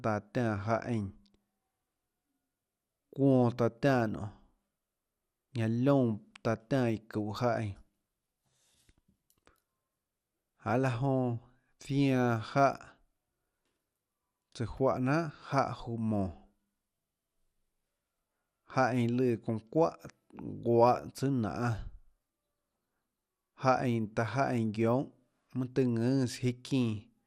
taã tiánã jáhã eínã çuonã taã tiánã nonê ñanã loúnã taã tiánã iã çuhå jáh eínã, janê laã jonã zianã tsøã juáhã jnanhà nionê juhå mónå, jáhã eínã lùã çuounã çuáhà guahå tsùâ nanê, jáhã eínã jáhã taã guionhâ mønâ tøê mønâ tøâ ðùnâ iâ çinã